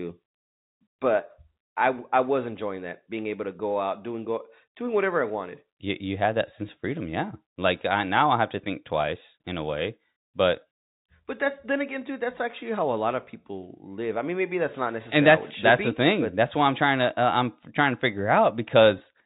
to but I I was enjoying that being able to go out doing go doing whatever I wanted. You you had that sense of freedom, yeah. Like I, now I have to think twice in a way, but but that's then again, dude. That's actually how a lot of people live. I mean, maybe that's not necessarily and that's that's be, the thing. But... That's why I'm trying to uh, I'm trying to figure out because